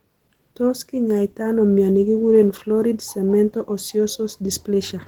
Tos kinyaita ano mioni kiguren florid cemento osseous dysplasia?